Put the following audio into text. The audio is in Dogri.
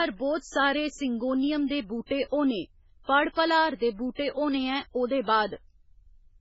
घर बोह्त सारे सिंगोनियम दे बूह्टे होने पड़ पलाहार दे बूह्टे होने ऐं ओह्दे बाद